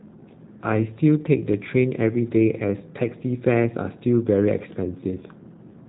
I still take the train every day as taxi fares are still very expensive